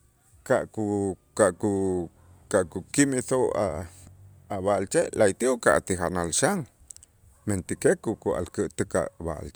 Ka' ku ka' ku ka' ku- kimisoo' a' a' b'a'alche' la'ayti' uka'aj ti janal xan, mentäkej kuku alkä' tuka' b'a'alche'.